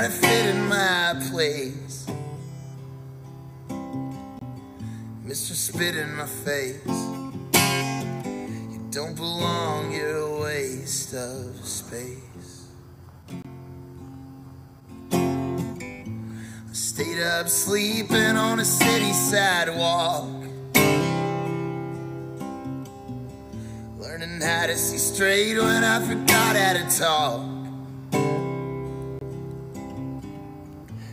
to fit in my place, Mr. Spit in my face. You don't belong, you're a waste of space. I stayed up sleeping on a city sidewalk. Forgetting how to see straight when I forgot how to talk.